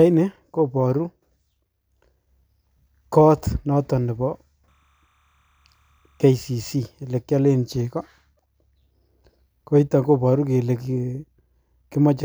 koboru koot noton nebo KCC elekiolen chekoo, koito koboru kelee kimoche